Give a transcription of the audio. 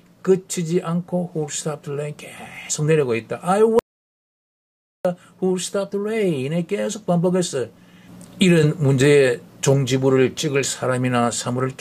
끝이지 않고 who stopped the rain 계속 내려고 있다. I wonder, who stopped the rain에 계속 반복했어. 이런 문제의 종지부를 찍을 사람이나 사물을